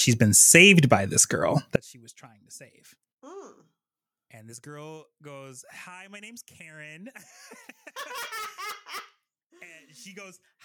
she's been saved by this girl that she was trying to save. Mm. And this girl goes, Hi, my name's Karen. and she goes,